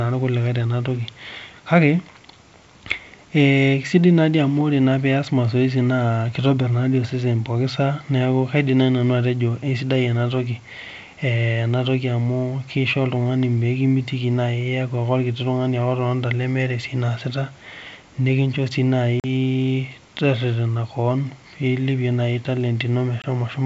naa irkulikae Tena toki kake kaisidai naa amu ore pias mazoezi naa kitobir osesen neeku kaidim naaji nanu atejo kaisidai ena toki amu nkishu oltung'ani mikimitiki naaji eyaku orkiti tung'ani ake lemeeta entoki naasitanikincho sii naaji tererena keon pilipie naaji talent ino mehomo